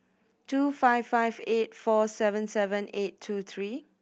two five five eight four seven seven eight two three